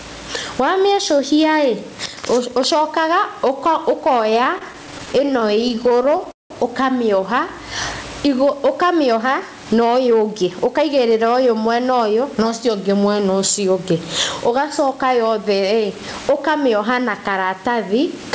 wamĩecũhiaĩ, ũ ũcokaga ũ ũkoya ĩno ĩ igũrũ ũkamĩoha igũ ũkamĩoha na ũyũ ũngĩ, ũkaigĩrĩra ũyũ mwena ũyũ, na ũcio ũngĩ mwena ũcio ũngĩ, ũgacoka yotheĩ ũkamĩoha na karatathi